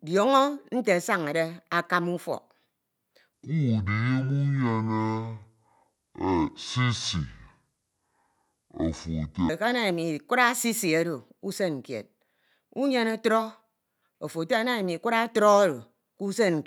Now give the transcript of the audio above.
diọñọ nte asinade akama ufok. kudi inyene sisi ofo ete ke ama imo ikura sisi oro ke usen kied inyene. ofo ete ana mmo ikura trọ ọrọ ke usen